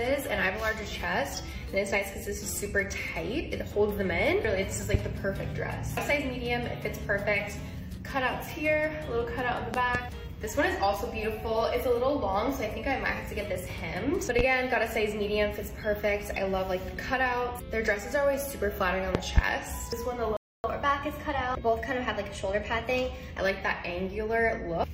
and I have a larger chest and it's nice because this is super tight. It holds them in. Really, it's just like the perfect dress. Size medium, it fits perfect. Cutouts here, a little cutout on the back. This one is also beautiful. It's a little long, so I think I might have to get this hemmed. But again, got a size medium, fits perfect. I love like the cutouts. Their dresses are always super flattering on the chest. This one, the lower back is cut out. They both kind of have like a shoulder pad thing. I like that angular look,